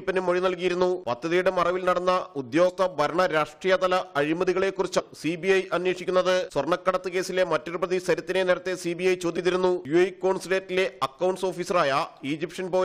ഈപ്പനും മൊഴി നൽകിയിരുന്നു പദ്ധതിയുടെ മറവിൽ നടന്ന ഉദ്യോഗസ്ഥ ഭരണ രാഷ്ട്രീയതല അഴിമതികളെക്കുറിച്ചാണ് സി ബി ഐ അന്വേഷിക്കുന്നത് സ്വർണ്ണക്കടത്ത് കേസിലെ മറ്റു മറ്റൊരു പ്രതി സരിത്തിനെ നേരത്തെ സി ബി ഐ ചോദ്യം ചെയ്തിരുന്നു യു എ കോൺസുലേറ്റിലെ അക്കൌണ്ട്സ് ഓഫീസറായ ഈജിപ്ഷ്യൻ